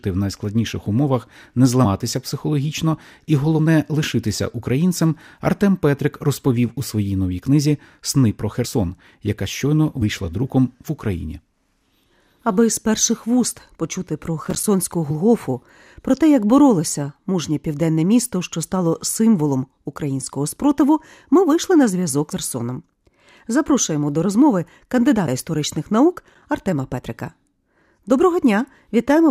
в найскладніших умовах, не зламатися психологічно і головне лишитися українцем, Артем Петрик розповів у своїй новій книзі Сни про Херсон, яка щойно вийшла друком в Україні. Аби з перших вуст почути про Херсонську Голгофу, про те, як боролося мужнє південне місто, що стало символом українського спротиву, ми вийшли на зв'язок Херсоном запрошуємо до розмови кандидата історичних наук Артема Петрика. Доброго дня! Вітаємо